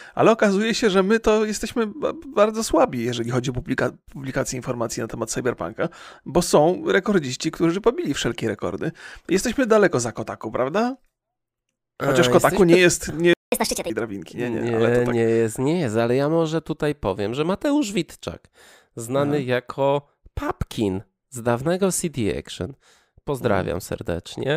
ale okazuje się, że my to jesteśmy bardzo słabi, jeżeli chodzi o publika publikację informacji na temat cyberpunka, bo są rekordziści, którzy pobili wszelkie rekordy. Jesteśmy daleko za kotaku, prawda? Chociaż e, Kotaku nie, jest, nie jest na szczycie tej drabinki. Nie, nie, nie, ale tak... nie jest, nie jest, ale ja może tutaj powiem, że Mateusz Witczak, znany no. jako Papkin z dawnego CD Action, pozdrawiam no. serdecznie,